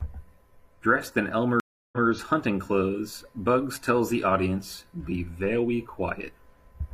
Dressed in Elmer's hunting clothes, Bugs tells the audience, Be vewy quiet.